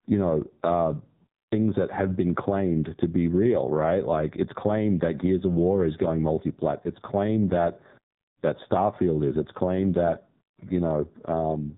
you know. Uh, things that have been claimed to be real, right? Like it's claimed that Gears of War is going multiplat. It's claimed that that Starfield is. It's claimed that you know um,